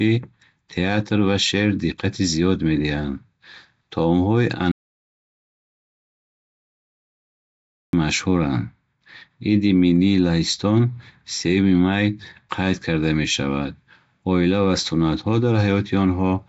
театр ва шеър диққати зиёд медиҳанд. Таомҳои машҳуранд. Иди Миллии Лаҳистон сеюми май қайд карда мешавад. Оила ва суннатҳо дар ҳаёти онҳо